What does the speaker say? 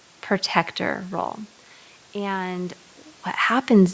protector role and what happens